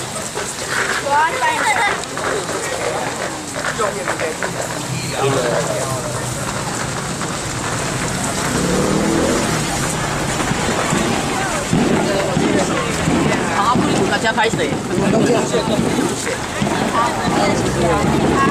我带。重点是，啊，阿布里独家拍摄。